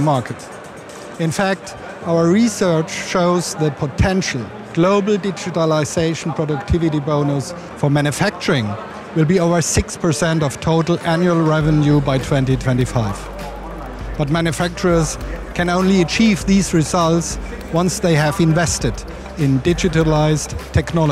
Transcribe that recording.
market. In fact, our research shows the potential global digitalization productivity bonus for manufacturing will be over 6% of total annual revenue by 2025. But manufacturers can only achieve these results once they have invested in digitalized technology.